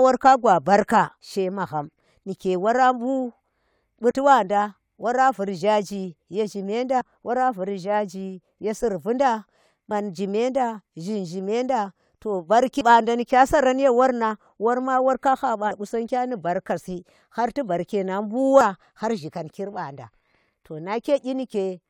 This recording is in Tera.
wor ka gwa barka she magham nike wora bu̱ burti whanda wara vur ghaaji ye zhimenda wora bur ghaaji ye survunda man zhimenda, ghin zhimenda ni zhi zhimenda to barke ɓanda nikya saram ye woran, worm, ka kha ɓanda gu sangya ni barka si har ti barke nang bu̱ wora har ghikankir ɓanda to nake gyi nike